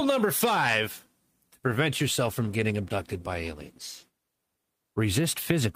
number five to prevent yourself from getting abducted by aliens resist physically.